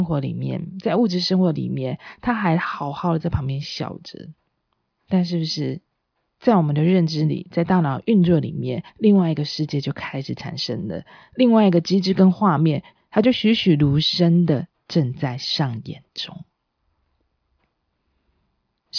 活里面，在物质生活里面，他还好好的在旁边笑着。但是，不是在我们的认知里，在大脑运作里面，另外一个世界就开始产生了，另外一个机制跟画面，它就栩栩如生的正在上演中。